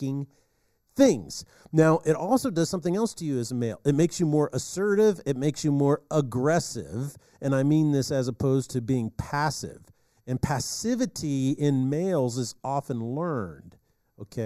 things. Now, it also does something else to you as a male. It makes you more assertive, it makes you more aggressive. And I mean this as opposed to being passive. And passivity in males is often learned. Okay